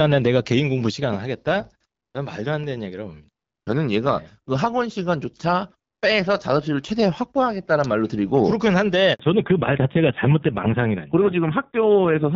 내가 개인 공부 시간을 하겠다? 저는 말도 안 되는 얘기라고 봅니다. 저는 얘가 네. 그 학원 시간조차 빼서 자습실을 최대 한 확보하겠다는 말로 드리고 그렇긴 한데 저는 그 말 자체가 잘못된 망상이라니까. 그리고 지금 학교에서